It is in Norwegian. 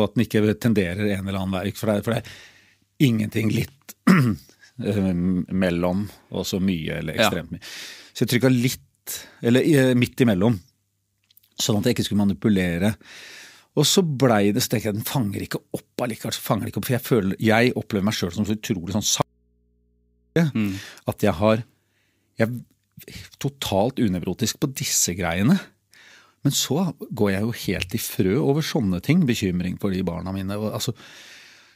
at den ikke tenderer en eller annen vei. For det, for det er ingenting litt Eh, mellom og så mye eller ekstremt mye. Så jeg trykka litt, eller eh, midt imellom, sånn at jeg ikke skulle manipulere. Og så blei det så tenker jeg, den fanger ikke opp allikevel. fanger ikke opp, For jeg, føler, jeg opplever meg sjøl som så utrolig sånn Mm. At jeg har Jeg er totalt unevrotisk på disse greiene. Men så går jeg jo helt i frø over sånne ting. Bekymring for de barna mine. Og, altså,